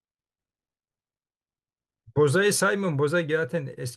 Boza'yı saymıyorum. Boza zaten eski